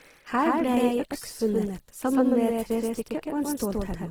Her ble ei øks funnet, sammen med et trestykke og en ståltermos.